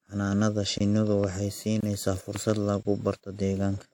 Xannaanada shinnidu waxay siinaysaa fursad lagu barto deegaanka.